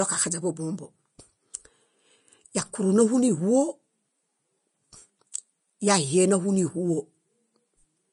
buloebulokaxaźen kóbombo, yakuro náhuniĥuo, yahie náhuniĥuo.